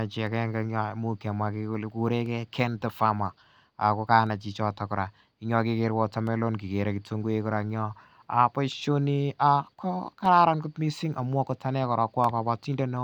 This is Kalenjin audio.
chi agenge kemwa kele ken the farmer Ako kanai chichito kora kikere kitunguik kora en yoo boisioni ko kararan kot missing amuun akot ane ko akabatindet neo